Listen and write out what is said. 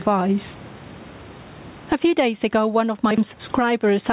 device. A few days ago, one of my subscribers